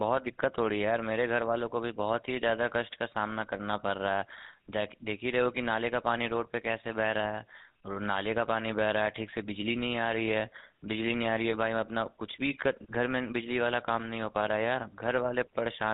बहुत दिक्कत हो रही है यार मेरे घर वालों को भी बहुत ही ज्यादा कष्ट का सामना करना पड़ रहा है देख देख ही रहे हो कि नाले का पानी रोड पे कैसे बह रहा है और नाले का पानी बह रहा है ठीक से बिजली नहीं आ रही है बिजली नहीं आ रही है भाई मैं अपना कुछ भी कर, घर में बिजली वाला काम नहीं हो पा रहा है यार घर वाले परेशान